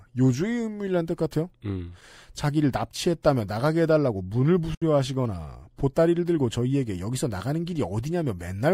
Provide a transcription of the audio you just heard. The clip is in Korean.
요주의 인물이란 뜻 같아요? 음. 자기를 납치했다며 나가게 해달라고 문을 부수려 하시거나 보따리를 들고 저희에게 여기서 나가는 길이 어디냐며 맨날